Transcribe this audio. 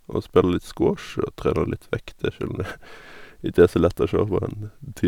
Og spiller litt squash og trener litt vekter, sjøl om det ikke er så lett å sjå på den